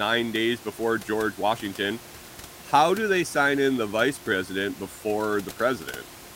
nine days before George Washington. How do they sign in the vice president before the president?